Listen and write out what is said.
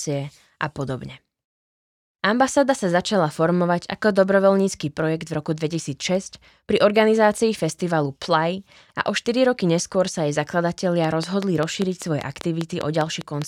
a podobne. Ambasáda sa začala formovať ako dobrovoľnícky projekt v roku 2006 pri organizácii festivalu Play a o 4 roky neskôr sa jej zakladatelia rozhodli rozšíriť svoje aktivity o ďalšie